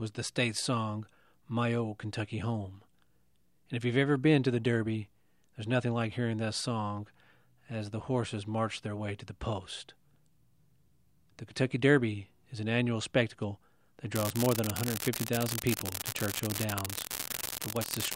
was the state song, My Old Kentucky Home. And if you've ever been to the Derby, there's nothing like hearing that song as the horses march their way to the post. The Kentucky Derby is an annual spectacle that draws more than 150,000 people to Churchill Downs for what's